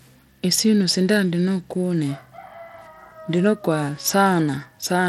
isyinu sindandi nokune, ndinokwa sana sana